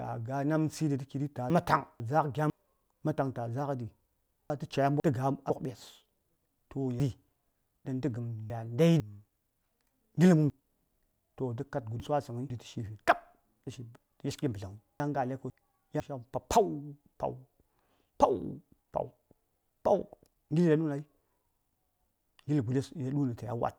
ta ga namtsəiɗi ta dzak gya mataŋ ɗi tɚ cai a mbuk ɓes to ya ndai ɗi daŋ tə gəm ngil mumtsə masəngəi to tə kad guɗi tə shi gibdən kab tə yetl ken bətləmi ya ngalai to ka wum paw-paw paw pa paw paw paw paw ngili ɗa ɗuni ai ngil gə guɗes.